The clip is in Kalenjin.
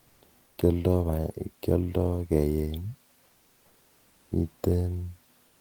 kiyoldoi keyae miten